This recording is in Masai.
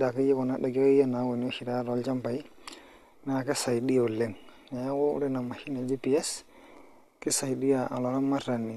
akeyie naauni oshii taata toolchampai naa kei saidia oleng' neeku ore ina mashini naji GPS keret olaramaratani